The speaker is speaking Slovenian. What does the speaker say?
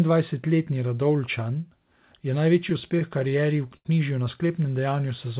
Dvaindvajsetletni Radovljičan je največji uspeh v karieri vknjižil na sklepnem dejanju